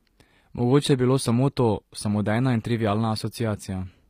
Mogoče je bilo samo to, samodejna in trivialna asociacija.